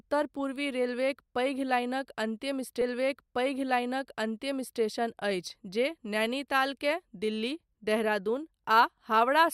उत्तर पूर्वी रेलवेक पैघ लाइनक अन्तिम स्टेशन अछि जे, नैनीतालकेँ दिल्ली, देहरादून आ हावड़ा